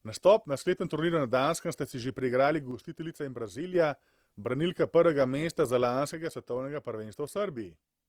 Nastop na sklepnem turnirja na Danskem sta si že priigrali gostiteljica in Brazilija, branilka prvega mesta z lanskega svetovnega prvenstva v Srbiji.